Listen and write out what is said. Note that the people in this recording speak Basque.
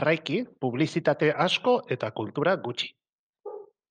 jarraiki publizitate asko eta kultura gutxi.